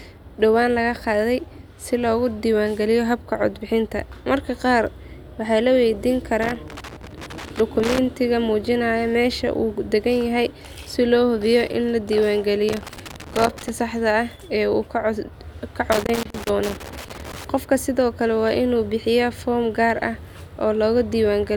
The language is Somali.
dawan lagaqadha si loga diwan giliyo habka cod bixinta, dadka qar waxa laweydin kara dukumentiga mujinayo mesha uu dagan yahy si lohubiyo in ladiwan galiyo gobta saxda ahh uu kacodheyn dono, qofka sidhokale wainu bixiya form gar ahh oo logadiwan